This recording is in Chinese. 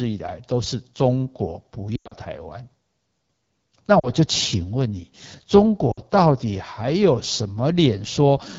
以来都是中国不要台湾。那我就请问你，中国到底还有什么脸说